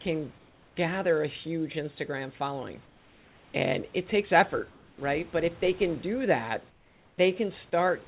can gather a huge Instagram following, and it takes effort, right? But if they can do that, they can start